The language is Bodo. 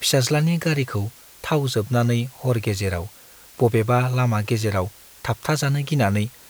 फिसाज्लानि गारिखौ थाव जोबनानै हर गेजेराव बबेबा लामा गेजेराव थाबथाजानो गिनानै